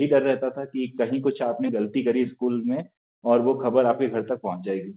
डर रहता था कि कहीं कुछ आपने गलती करी स्कूल में और वो खबर आपके घर तक पहुंच जाएगी